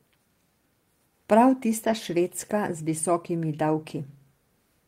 Prav tista Švedska z visokimi davki.